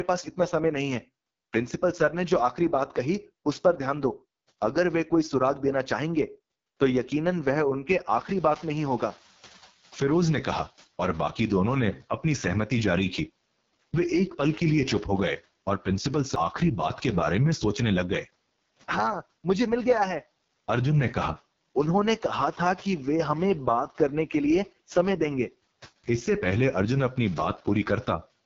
पास इतना समय नहीं है प्रिंसिपल सर ने जो आखिरी बात कही उस पर ध्यान दो अगर वे कोई सुराग देना चाहेंगे तो यकीनन वह उनके आखिरी बात में ही होगा फिरोज ने कहा और बाकी दोनों ने अपनी सहमति जारी की वे एक पल के लिए चुप हो गए और प्रिंसिपल सर आखिरी बात के बारे में सोचने लग गए हाँ मुझे मिल गया है अर्जुन ने कहा उन्होंने कहा था कि वे हमें बात करने के लिए समय देंगे इससे पहले अर्जुन अपनी बात पूरी करता